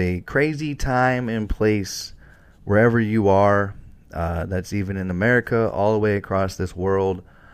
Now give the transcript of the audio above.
a crazy time and place wherever you are. Uh, that's even in America, all the way across this world.